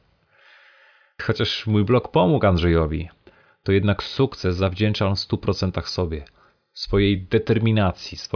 Chociaż mój blog pomógł Andrzejowi, to jednak sukces zawdzięczam w 100% sobie. Swojej determinacji, swojej